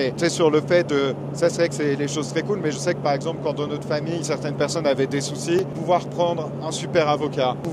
mais c'est sur le fait de. Ça, c'est vrai que c'est les choses très cool, mais je sais que par exemple, quand dans notre famille, certaines personnes avaient des soucis, pouvoir prendre un super avocat,